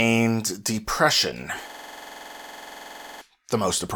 gained depression, the most